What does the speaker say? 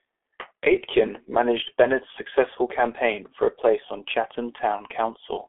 Aitken managed Bennett's successful campaign for a place on Chatham Town Council.